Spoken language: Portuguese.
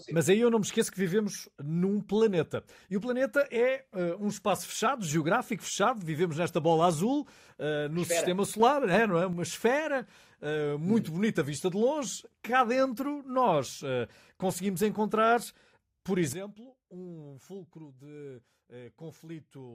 mas aí eu não me esqueço que vivemos num planeta. E o planeta é uh, um espaço fechado, geográfico fechado. Vivemos nesta bola azul, uh, no esfera. sistema solar, é, não é? uma esfera uh, muito hum. bonita vista de longe. Cá dentro, nós conseguimos encontrar, por exemplo, um fulcro de conflito